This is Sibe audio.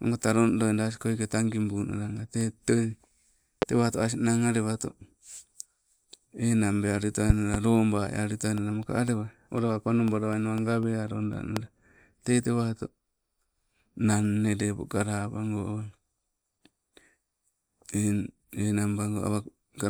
ogata lonloida koike tagibunala maka alewa, olowa panobalawainawa gawa alodanna, tee tewato. Nang nne leppo kalapago oh, eng, enangbago awa,